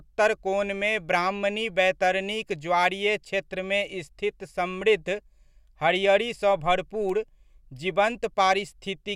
पूर्वोत्तर कोनमे ब्राह्मणी बैतरणीक ज्वारीय क्षेत्रमे स्थित समृद्ध, हरियरी सँ भरपूर, जीवन्त पारिस्थितिकी